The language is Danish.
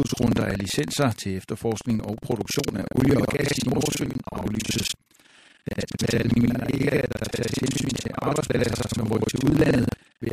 udbudsrunder af licenser til efterforskning og produktion af olie og gas i Nordsøen aflyses. Dansk Metal mener ikke, at der tages hensyn til arbejdspladser, som vil rykke til udlandet ved